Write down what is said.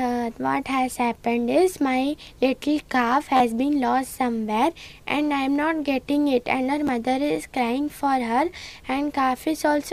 uh, what has happened is my little calf has been lost somewhere and I am not getting it and her mother is crying for her and calf is also